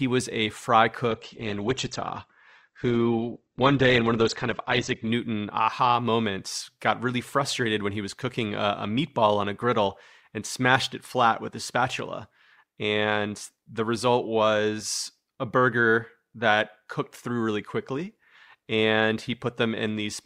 was a fry cook in Wichita who one day in one of those kind of Isaac Newton aha moments got really frustrated when he was cooking a, a meatball on a griddle and smashed it flat with a spatula. And the result was a burger that cooked through really quickly and he put them in these